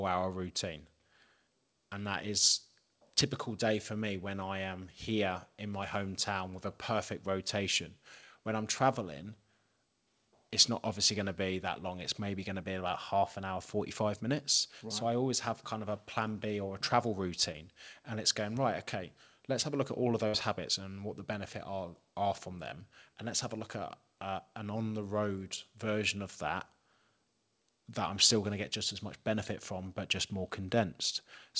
hour routine. And that is typical day for me when I am here in my hometown with a perfect rotation. When I'm traveling, it's not obviously going to be that long. It's maybe going to be about half an hour, 45 minutes. Right. So I always have kind of a plan B or a travel routine. And it's going, right, okay, let's have a look at all of those habits and what the benefit are, are from them. And let's have a look at uh, an on the road version of that that I'm still going to get just as much benefit from, but just more condensed.